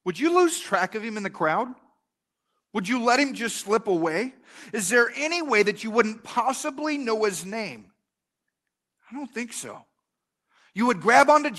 Would you lose track of him in the crowd? Would you let him just slip away? Is there any way that you wouldn't possibly know his name? I don't think so. You would grab onto